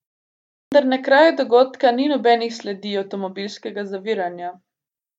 Vendar na kraju dogodka ni nobenih sledi avtomobilskega zaviranja.